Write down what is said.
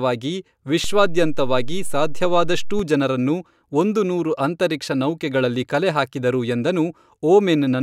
ವಿಶ್ವಾದ್ಯಂತವಾಗಿ ಸಾಧ್ಯವಾದಷ್ಟೂ ಜನರನ್ನು ಒಂದು ನೂರು ಅಂತರಿಕ್ಷ ನೌಕೆಗಳಲ್ಲಿ ಕಲೆಹಾಕಿದರು ಎಂದನು ಓಮೆನ್‌ನನು